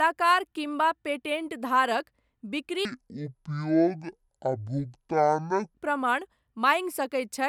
कलाकार किम्बा पेटेण्टधारक, बिक्री, उपयोग आ भुगतानक प्रमाण, माङ्गि सकैत